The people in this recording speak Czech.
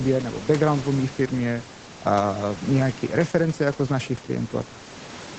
sobě nebo background v mý firmě, a nějaký reference jako z našich klientů a tak.